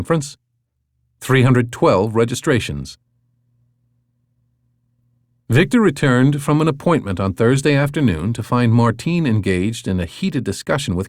conference. 312 registrations. Victor returned from an appointment on Thursday afternoon to find Martine engaged in a heated discussion with